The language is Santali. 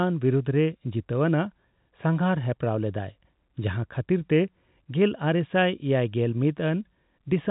ᱵᱤᱨᱩᱫᱷ ᱨᱮ ᱡᱤᱛᱟᱹᱣ ᱟᱱᱟᱜ ᱥᱟᱜᱟᱨ ᱦᱮᱯᱨᱟᱣ ᱞᱮᱫᱟᱭ, ᱡᱟᱦᱟ ᱠᱷᱟᱛᱤᱨ ᱛᱮ ᱜᱮᱞᱟᱨᱮᱥᱟᱭ ᱮᱭᱟᱭᱜᱮᱞ ᱢᱤᱛ ᱟᱱ